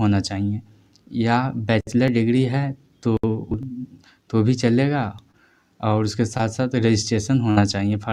होना चाहिए या बैचलर डिग्री है तो तो भी चलेगा और उसके साथ साथ रजिस्ट्रेशन होना चाहिए